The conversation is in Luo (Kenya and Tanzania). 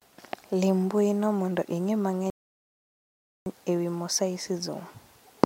Lim mbui no mondo ing'e mang'eny e wi mosaicism